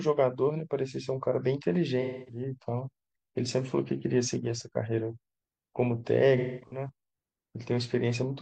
jogador, né, parecia ser um cara bem inteligente ali e tal. Ele sempre falou que queria seguir essa carreira como técnico, né? Ele tem uma experiência muito